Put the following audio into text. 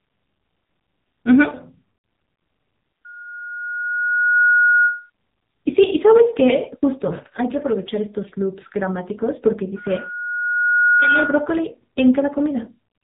ujú. Y sí, ¿y sabes qué? Justo, hay que aprovechar estos loops gramáticos porque dice comer brócoli en cada comida.